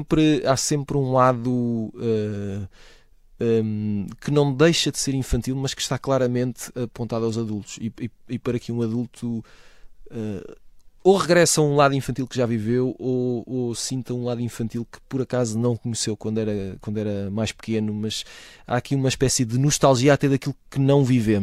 sempre, há sempre um lado uh, eh, um, ehm, que não deixa de ser infantil, mas que está claramente apontado aos adultos. E, e, e para que um adulto uh, ou regressa a um lado infantil que já viveu, ou, ou, sinta um lado infantil que por acaso não conheceu quando era, quando era mais pequeno, mas há aqui uma espécie de nostalgia até daquilo que não vivemos.